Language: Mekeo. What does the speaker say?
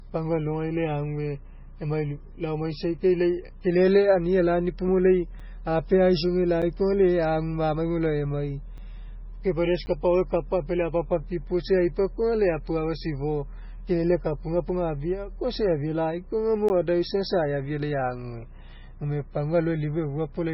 pagua alogai lai ague emai laoamaisai kai lai kelele anii alani puo mo lai apeaiaoge lai koa aga lai e'ai agu mamai mo elao emai brothers kapa aoao ekapa apea kai apapakipoi lai apua'afu isa ifo kelele ekapuga puo gafia koa isa eafia lai koa aga otherwise isa aeafia lai ague gone pagua alo elifu efua puo lai